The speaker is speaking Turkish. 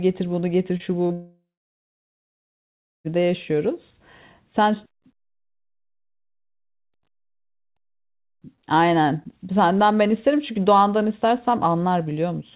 getir, bunu getir, şu bu dibinde yaşıyoruz. Sen Aynen. Senden ben isterim çünkü Doğan'dan istersem anlar biliyor musun?